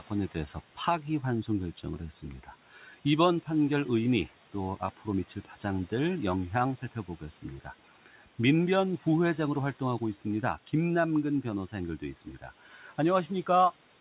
사건에 대해서 파기환송 결정을 했습니다. 이번 판결 의미 또 앞으로 미칠 파장들 영향 살펴보겠습니다. 민변 부회장으로 활동하고 있습니다. 김남근 변호사 연결돼 있습니다. 안녕하십니까?